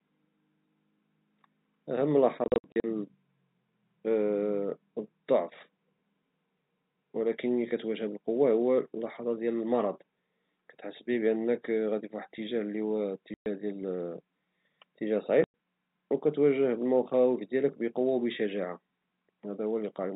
اهم اللحظات ديال الضعف ولكن اللي كتواجه بالقوة هو اللحظات ديال المرض كتحس به غادي في اتجاه اللي هو اتجاه صعيب او كتواجه المخاوف ديالك بقوة وبشجاعة